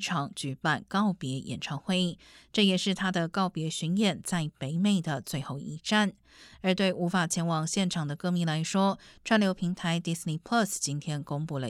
场举办告别演唱会，这也是他的告别巡演在北美的最后一站。而对无法前往现场的歌迷来说，串流平台 Disney Plus 今天公布了